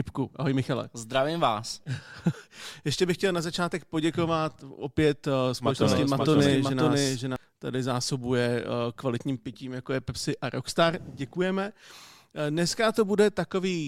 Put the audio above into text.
Rybku. Ahoj Michale. Zdravím vás. Ještě bych chtěl na začátek poděkovat opět eh, společnosti Matony, Matony že nás tady zásobuje eh, kvalitním pitím, jako je Pepsi a Rockstar. Děkujeme. Eh, dneska to bude takový